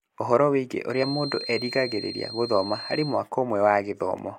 Ũhoro wĩgiĩ ũrĩa mũndũ erĩgagĩrĩra gũthoma harĩ mwaka ũmwe wa gĩthomo.